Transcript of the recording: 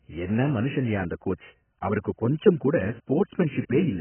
என்ன மனுஷன்யா அந்த கோச், அவருக்கு கொஞ்சம்கூட ஸ்போர்ட்ஸ்மேன்ஷிப்பே இல்ல